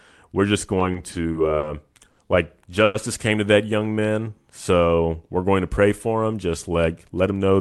we're just going to uh, like justice came to that young man so we're going to pray for him just like let him know